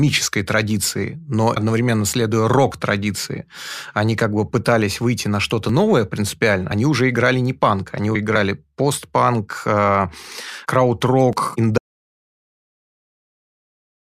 академической традиции, но одновременно следуя рок-традиции, они как бы пытались выйти на что-то новое принципиально, они уже играли не панк, они уже играли постпанк, э, краудрок,